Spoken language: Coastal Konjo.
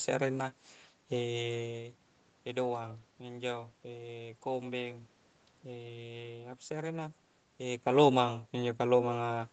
arenna doang inj-njo kombeng apasse arenna kalomang, injo kalomanga